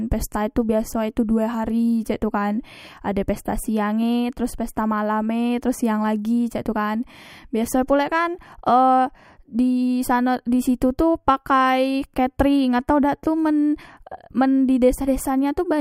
pesta e tu biaso e tu due hari cak tu kan ade ade pesta siang e teros pesta malam e teros siang lagi cak tu kan biasok pulek kan e disano disitutu pakai ketring atau dak tu men men di desa desa nian tu